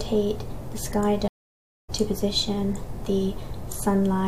rotate the sky dome to position the sunlight